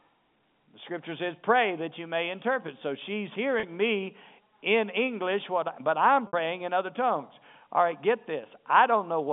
The scripture says, pray that you may interpret. So she's hearing me in English, what, but I'm praying in other tongues. All right, get this. I don't know what